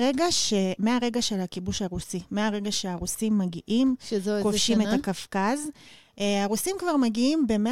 ש... מהרגע של הכיבוש הרוסי, מהרגע שהרוסים מגיעים, כובשים את הקווקז. אה, הרוסים כבר מגיעים במאה